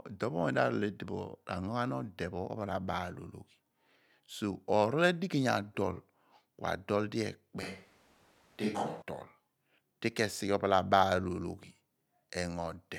odo pho oony di aol idipho pho r'ango ghan ode pho ophalabaal ologhi so orol adigey adol ku adol di ekpe di kotol di k'esi ghe ophalabaal ologhi engo ode